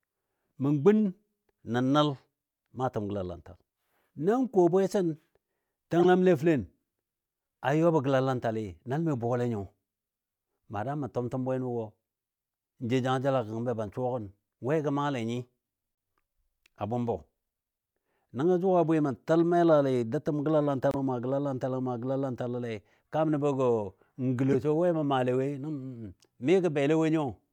mə gun nən nəl maatəm gəlalantal nan ko bwesən tənglamle fəlen, a yɔbɔ gəlalantalɨ nəl mi buwale nyo madam mə twʊtwʊ bwenʊgɔ. N jou jangajela gəgəm be ban suwa gən we gə maale nyi a bʊmbɔ. Nəngo jʊ a bwi mə təl melalɨ doutəm gəlalantalɔ n maa gəlalantalɔ maa gəlalantalɔlei, kaam nəbɔ gɔ n gəlo sɔ we mə maale wo nəngɔ mə mi gə bele wo nyo.